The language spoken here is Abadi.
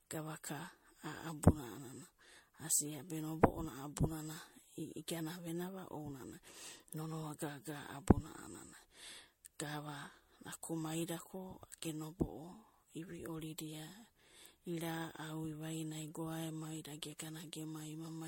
gevaka, a'a abuna a'anana aisiava be nobo'ona abunana, igana veniava ainanai nonoa gaga abuna a'anana gava nakumaida ko ge nobo'o iviorida, ira'au i'vainai goaemaida ge gana ge mai, ima'maida